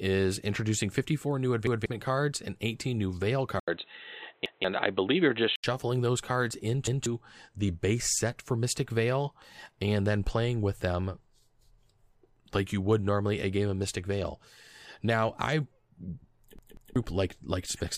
is introducing 54 new advancement cards and 18 new Vale cards. And I believe you're just shuffling those cards into the base set for Mystic Vale and then playing with them like you would normally a game of Mystic Vale. Now, I my group liked liked